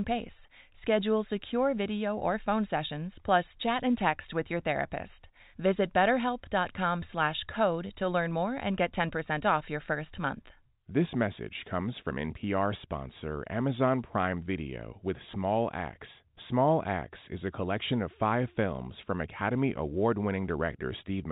pace. Schedule secure video or phone sessions, plus chat and text with your therapist. Visit betterhelp.com/code to learn more and get 10% off your first month. This message comes from NPR sponsor Amazon Prime Video with Small Axe. Small Axe is a collection of five films from Academy Award winning director Steve